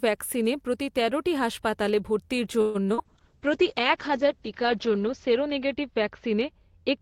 ভ্যাকসিনে প্রতি তেরোটি হাসপাতালে ভর্তির জন্য প্রতি একহাজার টিকার জন্য সেরোনেগেটিভ ভ্যাকসিনে